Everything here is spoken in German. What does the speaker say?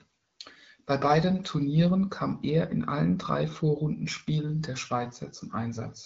Bei beiden Turnieren kam er in allen drei Vorrundenspielen der Schweizer zum Einsatz.